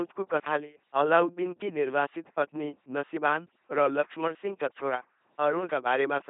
कथाले अलाउद्दिनकी निर्वासित पत्नी नसिबान र लक्ष्मणसिंहका छोरा अरुणका बारेमा